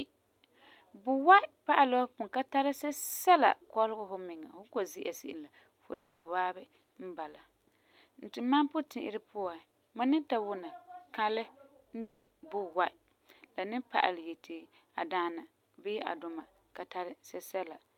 buwai pa'alɛ la fu pugum ka tara sɛla sɛla kɔlegɛ fu miŋa. Fum n kɔ'ɔm zɛ se'em la, fu waabi n bala. Ti mam puti'irɛ puan, mam ni ta wuna kãlɛ n buwai la ni pa'alɛ yeti a daana bii a duma ka tari sɛsɛla.